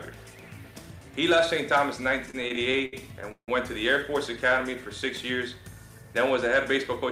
He left St. Thomas in 1988 and went to the Air Force Academy for six years, then was a head baseball coach